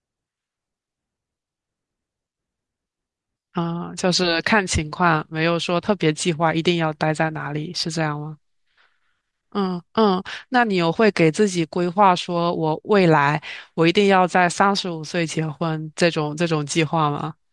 嗯，就是看情况，没有说特别计划一定要待在哪里，是这样吗？嗯嗯，那你有会给自己规划说，我未来我一定要在三十五岁结婚这种这种计划吗？